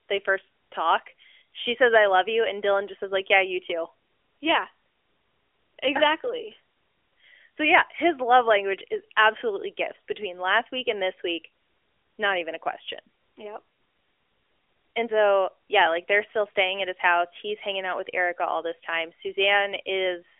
they first talk, she says I love you, and Dylan just says like, yeah, you too. Yeah, Exactly. so yeah, his love language is absolutely gifts between last week and this week. Not even a question. Yep. And so, yeah, like they're still staying at his house. He's hanging out with Erica all this time. Suzanne is